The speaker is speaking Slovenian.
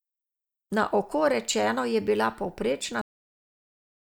Na oko rečeno je bila povprečna okrog